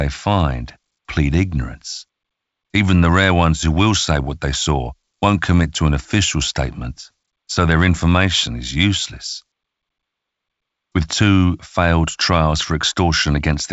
they find plead ignorance. Even the rare ones who will say what they saw won't commit to an official statement, so their information is useless. With two failed trials for extortion against the